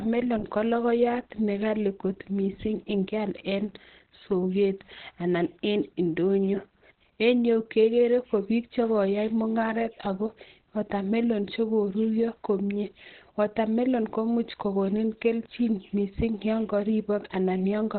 watermelon ko lokoyat ne ghali kot mising ye keal en soket anan en ndonyo. En yeu ke gere kot biiik che koyae mung'aret ako watermelon che korurio komie. watermelon ko much kokonin kelchin mising yongoribot anan yongo